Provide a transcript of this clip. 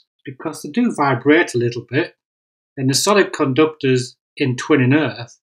because they do vibrate a little bit, and the solid conductors in twin and earth